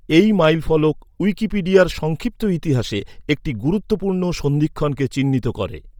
এই মাইলফলক উইকিপিডিয়ার সংক্ষিপ্ত ইতিহাসে একটি গুরুত্বপূর্ণ সন্ধিক্ষণকে চিহ্নিত করে।